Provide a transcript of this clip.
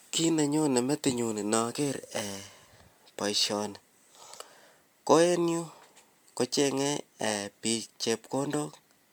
Kit nenyone metinyun noker eeh boishoni ko en yuu kochenge bik chepkondok